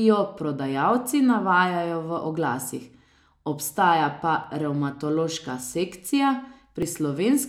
jo prodajalci navajajo v oglasih, obstaja pa Revmatološka sekcija pri Slovenskem